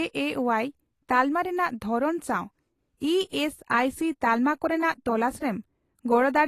ᱛᱟᱞᱢᱟ ᱨᱮᱱᱟᱜ ᱫᱷᱚᱨᱚᱱ ᱥᱟᱣ ᱤ ᱮᱥ ᱟᱤ ᱥᱤ ᱛᱟᱞᱢᱟ ᱠᱚᱨᱮᱱᱟᱜ ᱛᱚᱞᱟᱥᱨᱮᱢ ᱜᱚᱲᱚ